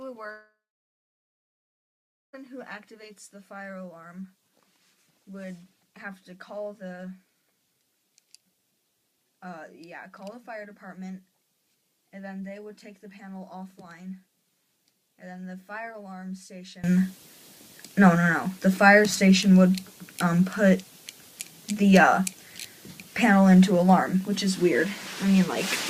would work who activates the fire alarm would have to call the uh, yeah, call the fire department, and then they would take the panel offline, and then the fire alarm station no, no, no. The fire station would um, put the uh, panel into alarm, which is weird. I mean, like,